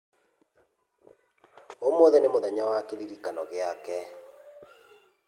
Ũmũthĩ nĩ mũthenya wa kĩririkano gĩake.